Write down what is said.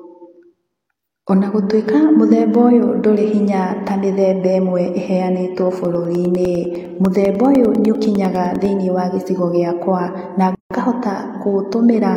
Ona gũtũĩka mũthemba ũyũ ndũrĩ hinya ta mĩthemba ĩmwe eheanĩtwo bũrũri-inĩ, mũthemba ũyũ nĩ ũkinyaga thĩiniĩ wa gĩcigo gĩakwa, na ngahota kũũtũmĩra